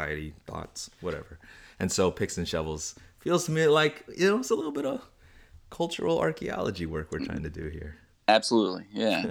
society, thoughts, whatever. And so picks and shovels feels to me like you know it's a little bit of cultural archaeology work we're trying to do here. Absolutely, yeah.